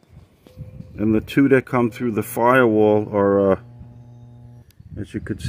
And the two that come through the firewall are, uh, as you could